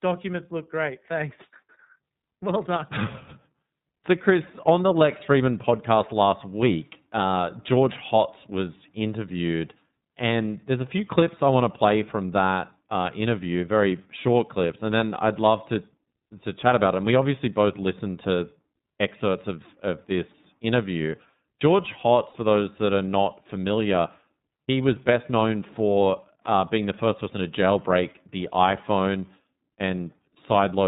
Documents look great. Thanks. well done. So, Chris, on the Lex Fridman podcast last week, uh, George Hotz was interviewed, and there's a few clips I want to play from that uh, interview, very short clips, and then I'd love to to chat about it. And we obviously both listened to excerpts of of this interview. George Hotz, for those that are not familiar, he was best known for uh, being the first person to jailbreak the iPhone and side load